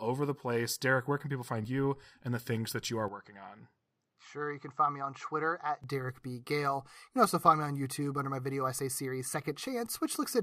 over the place. Derek, where can people find you and the things that you are working on? Sure, you can find me on Twitter at Derek B. Gale. You can also find me on YouTube under my video essay series Second Chance, which looks at